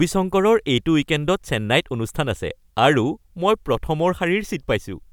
শংকৰৰ এইটো উইকেণ্ডত চেন্নাইত অনুষ্ঠান আছে আৰু মই প্ৰথমৰ শাৰীৰ ছীট পাইছোঁ!